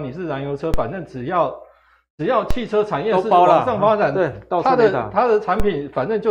你是燃油车，反正只要只要汽车产业是往上发展，对，它的它的产品反正就